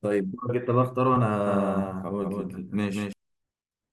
طيب دورك انت بقى اختار وانا هقول لك. ماشي